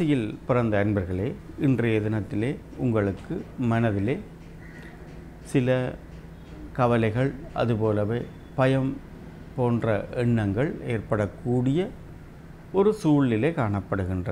பிறந்த அன்பர்களே இன்றைய தினத்திலே உங்களுக்கு மனதிலே சில கவலைகள் அதுபோலவே பயம் போன்ற எண்ணங்கள் ஏற்படக்கூடிய ஒரு சூழ்நிலை காணப்படுகின்றது